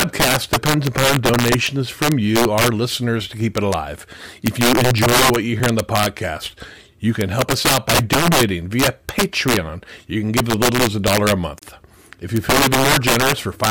podcast depends upon donations from you, our listeners, to keep it alive. If you enjoy what you hear on the podcast, you can help us out by donating via Patreon. You can give as little as a dollar a month. If you feel even more generous, for